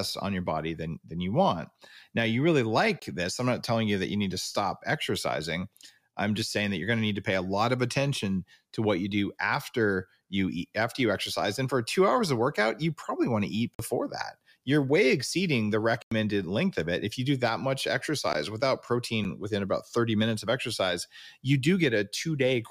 on your body than than you want. Now you really like this. I'm not telling you that you need to stop exercising. I'm just saying that you're going to need to pay a lot of attention to what you do after you eat, after you exercise. And for two hours of workout, you probably want to eat before that you're way exceeding the recommended length of it. If you do that much exercise without protein within about 30 minutes of exercise, you do get a two day